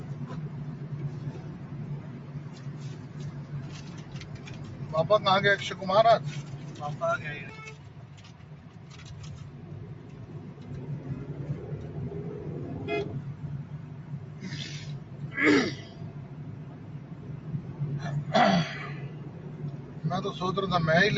पापा कहाँ गए अक्षय कुमार आज पापा गए मैं तो सोच रहा था मैं ही